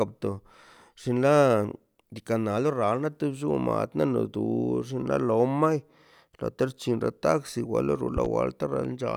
zabəto xinla diikaꞌ naa a rab nata xunb lab ana nato unna xuma lomai lota wa c̱he taxi wani wa na loi